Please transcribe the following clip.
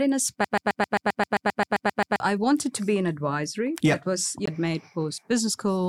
in a space I wanted to be in advisory. Yeah. That was, you had made post business school